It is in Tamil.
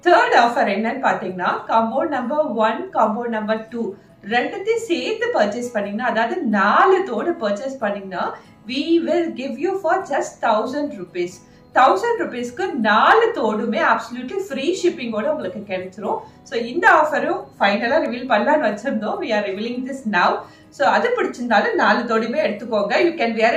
தேர்ட் ஆஃபர் என்னன்னு பார்த்தீங்கன்னா compound number one compound number two ரெண்டுத்தையும் சேர்த்து பர்ச்சேஸ் பண்ணீங்கன்னா அதாவது நாலு தோடு பர்ச்சேஸ் பண்ணீங்கன்னா we will give you for just thousand rupees thousand ருபீஸ்க்கு நாலு தோடுமே அப்சல்யூட்லி ஃப்ரீ ஷிப்பிங்கோட உங்களுக்கு கிடைச்சிரும் ஸோ இந்த ஆஃபரும் ஃபைனலாக ரிவீல் பண்ணலான்னு வச்சிருந்தோம் we are revealing this now so அது பிடிச்சிருந்தாலும் நாலு தோடுமே எடுத்துக்கோங்க யூ கேன் வேர்